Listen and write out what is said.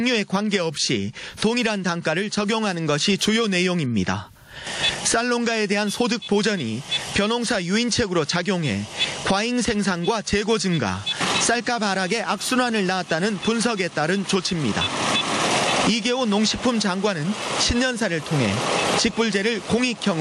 종류에 관계없이 동일한 단가를 적용하는 것이 주요 내용입니다. 쌀농가에 대한 소득 보전이 변농사 유인책으로 작용해 과잉 생산과 재고 증가, 쌀값 하락에 악순환을 낳았다는 분석에 따른 조치입니다. 이계호 농식품 장관은 신년사를 통해 직불제를 공익형으로